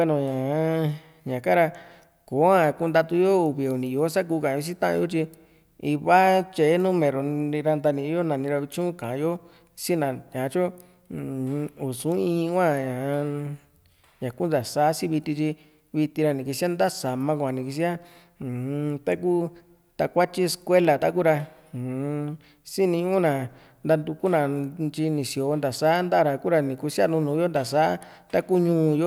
hueno ñaa ña´ka ra koa kuntatu yo uvi uni yó´o sa ntatuyo si ta´an yo tyi iva tyae numero niira ntaniyó nanira vityu ka´an yo sina ñatyo uu-m u´su in hua ña ñaku ntasá si viti tyi viti ra nikísia ntasam kua nikísia uu-m taku takutyi escuela taku ra uu-m siniñu na ntantukuna ntyi ni síoo ntasa ntara ku´ra ni kusíanu núu yo ntasa taku ñuu yo